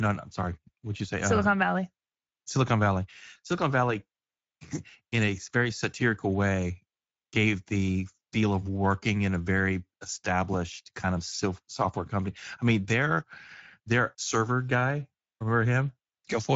no, no, I'm sorry. Would you say um, Silicon um, Valley? Silicon Valley. Silicon Valley, in a very satirical way, gave the feel of working in a very established kind of software company. I mean, their their server guy, remember him? Gilfoyle?